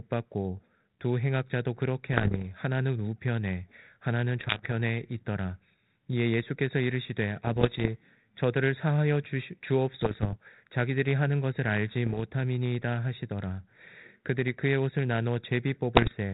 박고 두 행악자도 그렇게 하니 하나는 우편에 하나는 좌편에 있더라. 이에 예수께서 이르시되 아버지 저들을 사하여 주시, 주옵소서 자기들이 하는 것을 알지 못함이니이다 하시더라. 그들이 그의 옷을 나눠 제비 뽑을새